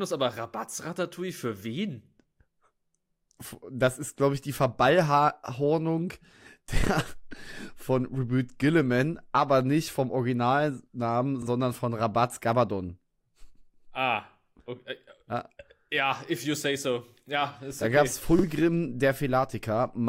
äh, aber Rabatz Ratatouille für wen? Das ist, glaube ich, die Verballhornung der, von Reboot Gilliman, aber nicht vom Originalnamen, sondern von Rabatz Gabadon. Ah, okay. Äh, ja. ja, if you say so. Ja, ist Da okay. gab es Fulgrim der Philatiker,